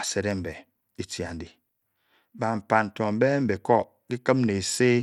sedeng be. di chi a ndi ba pan to mbe beko kiikim ne ese